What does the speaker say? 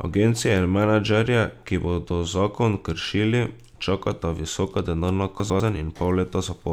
Agencije in menedžerje, ki bodo zakon kršili, čakata visoka denarna kazen in pol leta zapora.